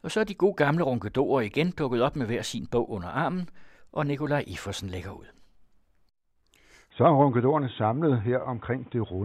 Og så er de gode gamle ronkedorer igen dukket op med hver sin bog under armen, og Nikolaj Iffersen lægger ud. Så er ronkedorerne samlet her omkring det runde